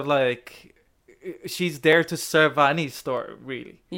of like she's there to serve Annie's story, really.